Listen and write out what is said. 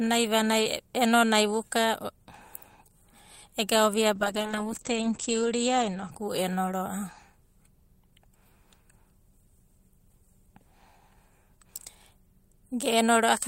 vanai vanai enonai vuka ega ovia bagana vu tenkiu ria inoku vu enoro'a. ge eno ra'a